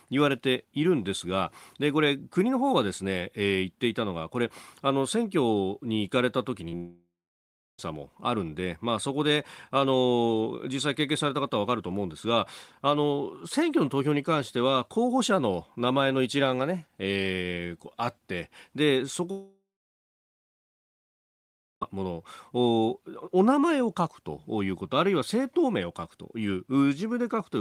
言われているんですがでこれ国の方がですね、えー、言っていたのがこれあの選挙に行かれた時に査もあるんで、まあ、そこであの実際経験された方はわかると思うんですがあの選挙の投票に関しては候補者の名前の一覧がね、えー、あってでそこものをお名前を書くということあるいは政党名を書くという自分で書くとい